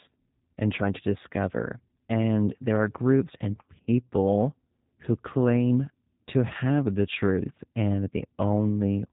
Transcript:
and trying to discover. And there are groups and people who claim to have the truth and the only